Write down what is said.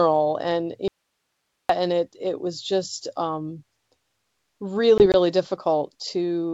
funeral and, you And it, it was just um, really, really difficult to